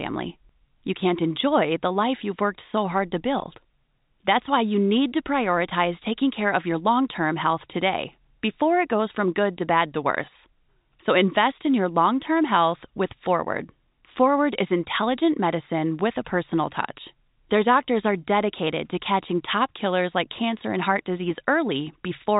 family. You can't enjoy the life you've worked so hard to build. That's why you need to prioritize taking care of your long term health today, before it goes from good to bad to worse. So invest in your long term health with Forward. Forward is intelligent medicine with a personal touch. Their doctors are dedicated to catching top killers like cancer and heart disease early before